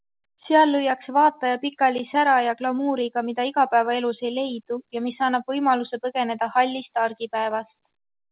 Seal lüüakse vaataja pikali sära ja glamuuriga, mida igapäevaelus ei leidu ja mis annab võimaluse põgeneda hallist argipäevast.